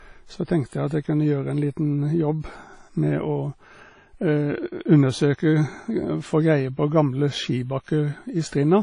Så tenkte jeg at jeg kunne gjøre en liten jobb med å undersøke få greie på gamle skibakker i Strinda.